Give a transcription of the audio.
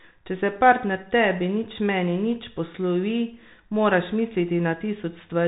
Če se partner tebi nič meni nič poslovi moraš misliti na tisoč stvari.